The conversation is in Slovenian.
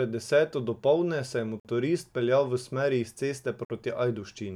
pred deseto dopoldne se je motorist peljal v smeri iz Ceste proti Ajdovščini.